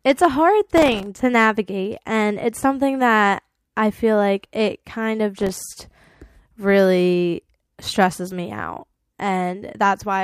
it's a hard thing to navigate and it's something that I feel like it kind of just really stresses me out. And that's why